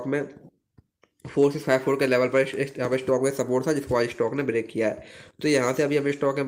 में four six five four के level पर यहाँ पर स्टॉक में सपोर्ट था जिसको आज स्टॉक ने ब्रेक किया है तो यहाँ से अभी हम स्टॉक में